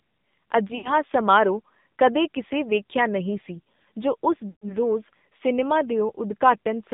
ਅਜਿਹਾ ਸਮਾਰੋਹ ਕਦੇ ਕਿਸੇ ਵੇਖਿਆ ਨਹੀਂ ਸੀ, ਜੋ ਉਸ ਰੋਜ਼ ਸਿਨੇਮਾ ਦਿਓ ਉਦਘਾਟਨ